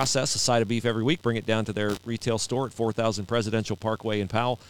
process a side of beef every week, bring it down to their retail store at 4000 Presidential Parkway in Powell.